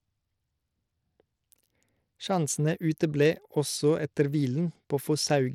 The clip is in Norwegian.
Sjansene uteble også etter hvilen på Fosshaugane